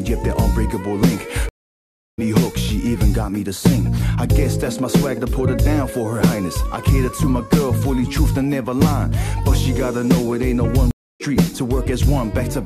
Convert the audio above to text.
yep, that unbreakable link. me hooked, she even got me to sing. I guess that's my swag to put her down for her highness. I cater to my girl, fully truth and never lie. But she gotta know it ain't no one street. To work as one, back to